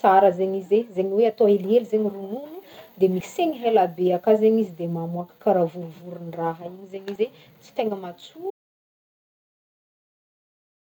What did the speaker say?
tsara zegny izy e zegny hoe atao helihely zegny ronono de mixegny elabe akao zegny izy de mamoaka karaha vorovorondraha igny zegny izy e tsy tegna matsora